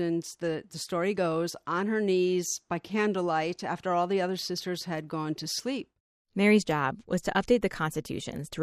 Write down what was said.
the, the story goes, on her knees by candlelight after all the other sisters had gone to sleep. Mary's job was to update the constitutions to